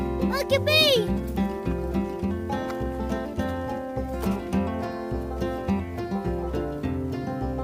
look at me!